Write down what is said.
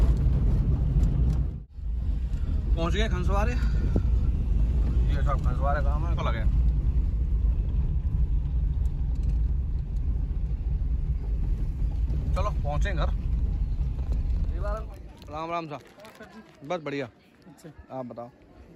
पहुँच गए खंसवारे ये सब खंसवारे गाँव है लगे चलो पहुँचे घर राम राम सा बस बढ़िया अच्छा आप बताओ